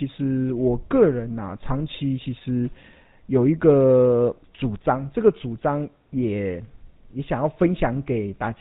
实我个人呢，长期其实有一个主张，这个主张也也想要分享给大